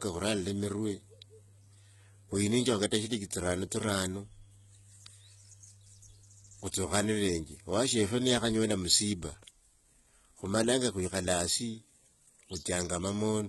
khure halala mirwe, khuininjekho kata tsi shilinji tsirano tsirano, khutsukhanirenje. Washefwe niyakhanyola msiba, khumalanga khwikhala hasi khuchanga mamondo